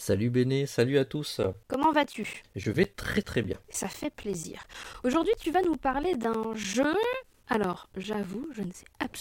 Salut Béné, salut à tous. Comment vas-tu Je vais très très bien. Ça fait plaisir. Aujourd'hui, tu vas nous parler d'un jeu. Alors, j'avoue, je ne sais